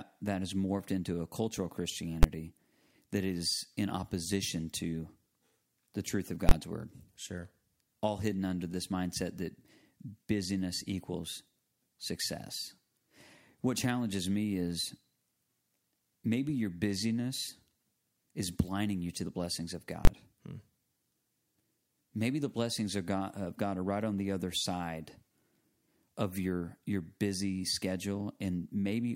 that is morphed into a cultural Christianity that is in opposition to the truth of God's word. Sure. All hidden under this mindset that busyness equals success. What challenges me is maybe your busyness is blinding you to the blessings of God. Hmm. Maybe the blessings of God, of God, are right on the other side of your your busy schedule, and maybe